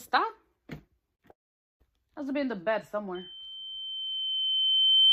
está? Has to be in the bed somewhere.